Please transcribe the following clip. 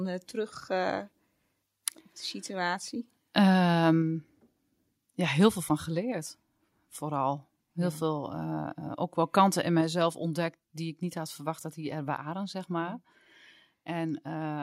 eh, terug eh, op de situatie? Ehm, ja, heel veel van geleerd. Vooral. Heel veel, ook wel kanten in mijzelf ontdekt die ik niet had verwacht dat die er waren, zeg maar. En